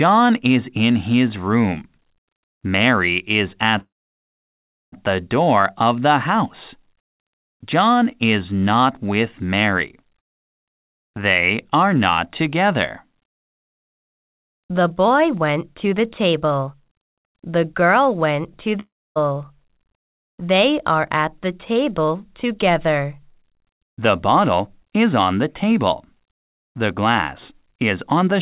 John is in his room. Mary is at the door of the house. John is not with Mary. They are not together. The boy went to the table. The girl went to the table. They are at the table together. The bottle is on the table. The glass is on the